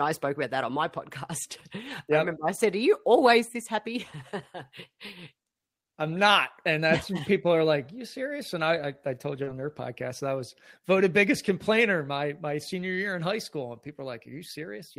I spoke about that on my podcast. Yep. I remember I said, Are you always this happy? I'm not. And that's when people are like, You serious? And I, I, I told you on their podcast that I was voted biggest complainer my my senior year in high school. And people are like, Are you serious?